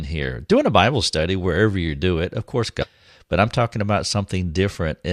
here. Doing a Bible study, wherever you do it, of course, God But I'm talking about something different